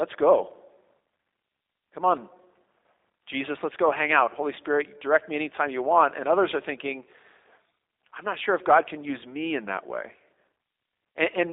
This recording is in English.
Let's go. Come on, Jesus, let's go hang out. Holy Spirit, direct me anytime you want. And others are thinking, I'm not sure if God can use me in that way. And, and